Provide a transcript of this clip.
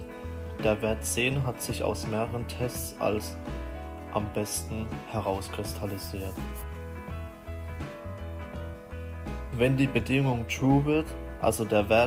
Der Wert 10 hat sich aus mehreren Tests als am besten herauskristallisiert. Wenn die Bedingung true wird, also der Wert